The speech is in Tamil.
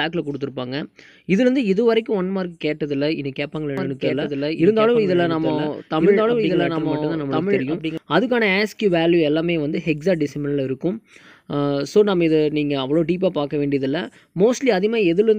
பேக்கில் கொடுத்துருப்பாங்க இதுலேருந்து இது வரைக்கும் ஒன் மார்க் கேட்டதில்லை இனி கேட்பாங்களே என்னென்னு தெரில இருந்தாலும் இதில் நம்ம தமிழ் அப்படிங்கிற லெட்டர் மட்டும்தான் நம்மளுக்கு தெரியும் அதுக்கான ஆஸ்கி வேல்யூ எல்லாமே வந்து ஹெக்ஸா டிசிமலில் இருக்கும் ஸோ நம்ம இதை நீங்கள் அவ்வளோ டீப்பாக பார்க்க வேண்டியதில்லை மோஸ்ட்லி அதிகமாக எதுலேருந்து